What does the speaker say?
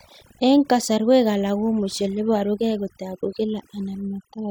Eng' kasarwek alak komuchi ole parukei kotag'u kila anan matag'u